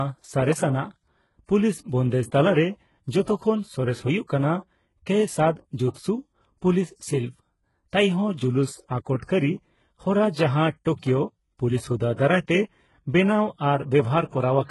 ᱥᱚᱨᱮᱥᱟᱱᱟᱜ police ᱵᱚᱱᱫᱮᱡ ᱛᱟᱞᱟᱨᱮ ᱡᱚᱛᱚᱠᱷᱚᱱ ᱥᱚᱨᱮᱥ ᱦᱩᱭᱩᱜ ᱠᱟᱱᱟ ᱠᱮᱭᱥᱟᱫᱡᱩᱫᱥᱩ (ᱯᱩᱞᱤᱥ ᱥᱤᱞᱯᱚ) ᱛᱟᱭᱦᱳ ᱡᱩᱫᱥᱩ (ᱟᱠᱚᱴ ᱠᱟᱹᱨᱤ) ᱦᱚᱨᱟ ᱡᱟᱦᱟᱸ ᱴᱳᱠᱤᱭᱳ ᱯᱩᱞᱤᱥ ᱦᱩᱫᱟᱹ ᱫᱟᱨᱟᱭᱛᱮ ᱵᱮᱱᱟᱣ ᱟᱨ ᱵᱮᱣᱦᱟᱨ ᱠᱚᱨᱟᱣ